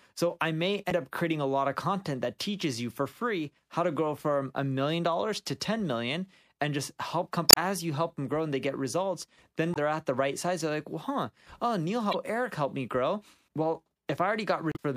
So I may end up creating a lot of content that teaches you for free how to grow from a million dollars to 10 million and just help companies as you help them grow and they get results, then they're at the right size, they're like, well, huh, oh, Neil helped Eric helped me grow. Well, if I already got for